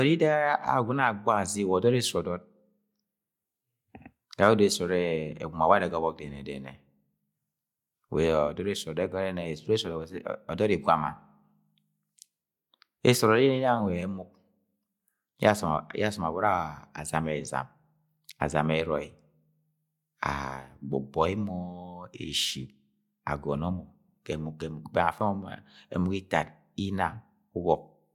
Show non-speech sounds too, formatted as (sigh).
yida yẹ Agwagune agbagbaga azigi wa ọdọd esut-ọdọd gayẹ odo esu-ọdọd (hesitation) ewuma warẹ ga ọbọk dẹnẹ-dẹnẹnẹ wa ọdọd esut-ọdọd ẹgọnọ ẹrẹ nẹ (unintelligible) wa ọdọd igwa-ma, ẹsut-ọdọd are inang wa ẹmug yẹ asọm (unintelligible) yẹ asọm abọrọ azama ẹzam, azama ẹrọi (hesitation) agbọgbọi mọ eshi agọnọ mọ ga ẹmug ga ẹmug bẹng afẹ mọ ma emug itad, inna, ubọk,